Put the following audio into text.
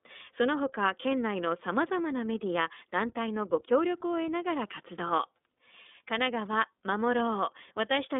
その他県内のさまざまなメディア団体のご協力を得ながら活動神奈川守ろう私た